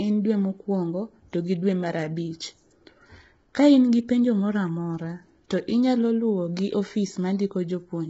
en dwe mokwongo to gi dwe mar abich. Ka in gi penjo moramora to inyalo luwo gi e ofis mandiko jopuonire